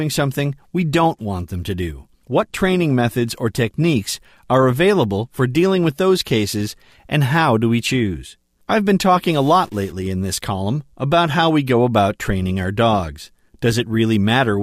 something we don't want them to do? What training methods or techniques are available for dealing with those cases, and how do we choose? I've been talking a lot lately in this column about how we go about training our dogs. Does it really matter